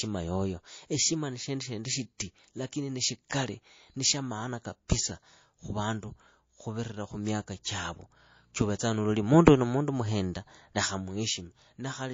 heshima yoyo. Heshima ni shindu shindi shiti lakini ni shikali. ni sha maana kapisa khu vandu khuviira khu myaka chavo chuuvetsaa nuuloli munduyu ni mundu muhinda lekha muheshime. Na khali